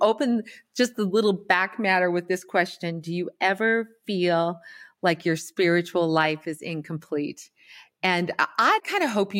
open just the little back matter with this question Do you ever feel like your spiritual life is incomplete? And I kind of hope you